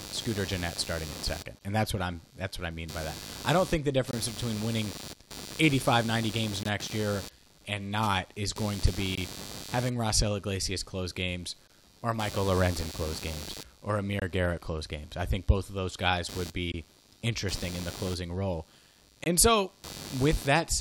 Scooter Gennett starting at second. And that's what I'm that's what I mean by that. I don't think the difference between winning 85 90 games next year and not is going to be having Raisel Iglesias close games or Michael Lorenzen close games or Amir Garrett close games. I think both of those guys would be interesting in the closing role. And so, with that